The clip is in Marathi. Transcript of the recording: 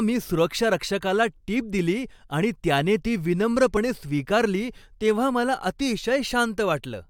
मी सुरक्षारक्षकाला टीप दिली आणि त्याने ती विनम्रपणे स्वीकारली तेव्हा मला अतिशय शांत वाटलं.